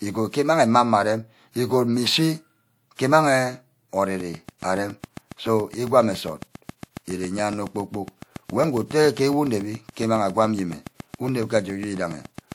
igoat ke imang mme ama arem. igoat mma ishi îmang ori-re arem so igwam nsort îre íye anor kpor-kpork. wor ngu utte wommeh unep-be ke umang agwam yene. unep ke educk